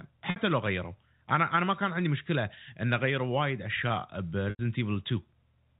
حتى لو غيروا انا انا ما كان عندي مشكله انه غيروا وايد اشياء بريزنت ايفل 2